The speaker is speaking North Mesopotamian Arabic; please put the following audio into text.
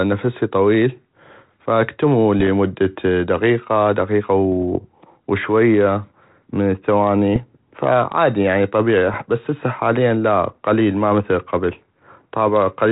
فانفسي طويل فاكتمو لمدة دقيقة دقيقة ووشوية من الثواني فعادي يعني طبيعي بس هسه حاليا لا قليل ما مثل قبل طابع قليل